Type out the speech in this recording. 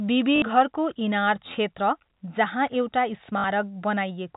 बिबिघरको इनार क्षेत्र, जहाँ एउटा स्मारक बनाइएको